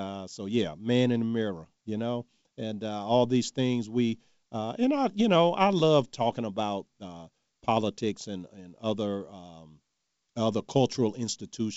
uh, so, yeah, man in the mirror, you know, and uh, all these things we. Uh, and I, you know, I love talking about uh, politics and and other um, other cultural institutions,